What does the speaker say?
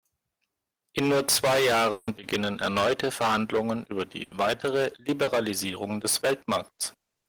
In nur zwei Jahren beginnen erneute Verhandlungen über die weitere Liberalisierung des Weltmarkts.